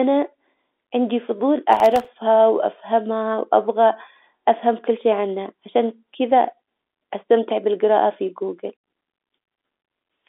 انا عندي فضول اعرفها وافهمها وابغى افهم كل شي عنها عشان كذا استمتع بالجراءة في جوجل